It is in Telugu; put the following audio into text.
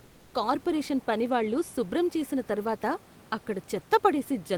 కార్పొరేషన్ పనివాళ్ళు శుభ్రం చేసిన తర్వాత అక్కడ చెత్త పడేసే